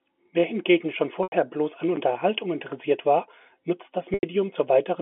Wer hingegen schon vorher bloß an Unterhaltung interessiert war, nutzt das Medium zur weiteren